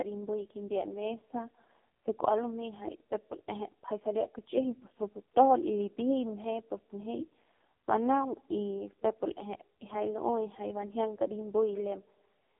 kari mbuy pu kimbiep mesa se k'ua lumey jay peuk pu l'eje jay saria kichꞌijiñ pus juy batajaul y lipiji mje pus njey banaung y peuk pu l'eje y jay lu'uey jay banjiang kari mbuy lem